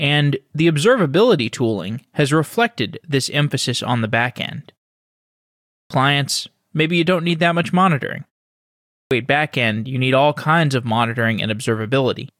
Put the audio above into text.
and the observability tooling has reflected this emphasis on the backend. clients, maybe you don't need that much monitoring, heavyweight backend, you need all kinds of monitoring and observability.